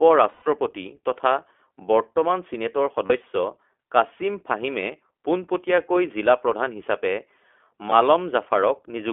উপ-ৰাষ্ট্ৰপতি তথা বৰ্তমান ছিনেটৰ সদস্য কাছিম ফাহিমে পোনপটীয়াকৈ জিলা প্ৰধান হিচাপে মালম জাফাৰক